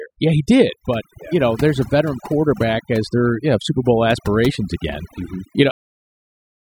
year. Yeah, he did. But yeah. you know, there's a veteran quarterback as they're, you know, Super Bowl aspirations again. Mm-hmm. You know, situation